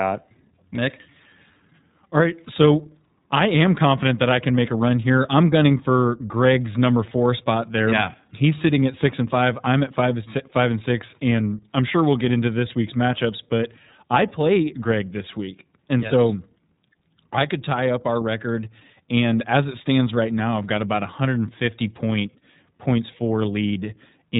got. Nick? All right. So I am confident that I can make a run here. I'm gunning for Greg's number four spot there. Yeah. He's sitting at six and five. I'm at five, five and six. And I'm sure we'll get into this week's matchups, but I play Greg this week. And yes. so I could tie up our record, and as it stands right now, I've got about 150 point points for lead